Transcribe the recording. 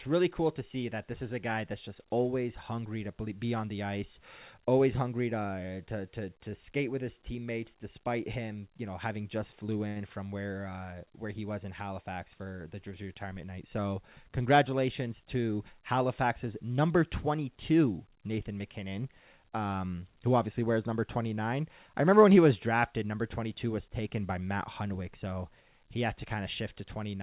really cool to see that this is a guy that's just always hungry to be on the ice, always hungry to to to, to skate with his teammates, despite him, you know, having just flew in from where uh, where he was in Halifax for the Jersey retirement night. So, congratulations to Halifax's number twenty two, Nathan MacKinnon. Um, who obviously wears number 29. I remember when he was drafted, number 22 was taken by Matt Hunwick. So he had to kind of shift to 29,